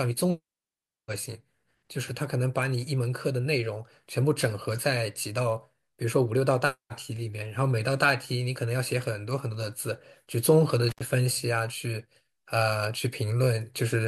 于综。就是它可能把你一门课的内容全部整合在几道，比如说五六道大题里面，然后每道大题你可能要写很多很多的字，去综合的分析啊，去呃去评论，就是